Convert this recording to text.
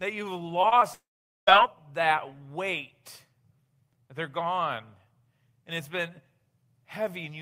that you've lost felt that weight, they're gone. And it's been heavy, and you